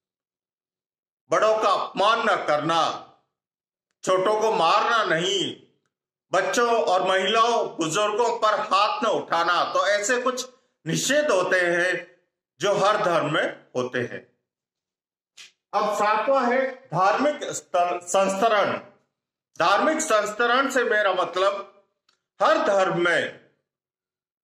बड़ों का अपमान न करना छोटों को मारना नहीं बच्चों और महिलाओं बुजुर्गों पर हाथ न उठाना तो ऐसे कुछ निषेध होते हैं जो हर धर्म में होते हैं अब सातवा है धार्मिक संस्तरण धार्मिक संस्तरण से मेरा मतलब हर धर्म में